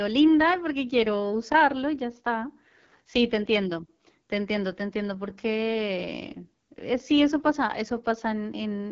linda, porque quiero usarlo y ya está. Sí, te entiendo, te entiendo, te entiendo, porque eh, sí, eso pasa, eso pasa en, en,